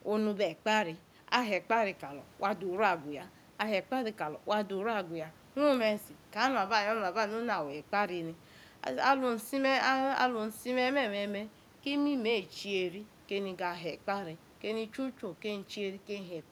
Onu be ekpari ahe ekpari kaloor wa durua gu ya gung mo tsi ka na nung aba nu na awor ekparri ni ahung itsi me aa alung itsi meme me kii imimeuyi due ri keini ga he ekpari keini tchu tchu keini ga tcheri kein ga he